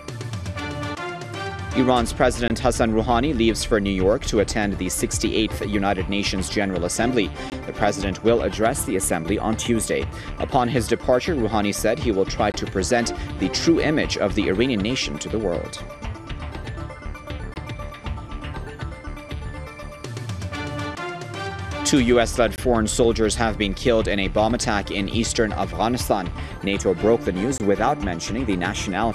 Iran's President Hassan Rouhani leaves for New York to attend the 68th United Nations General Assembly. The president will address the assembly on Tuesday. Upon his departure, Rouhani said he will try to present the true image of the Iranian nation to the world. Two U.S.-led foreign soldiers have been killed in a bomb attack in eastern Afghanistan. NATO broke the news without mentioning the nationality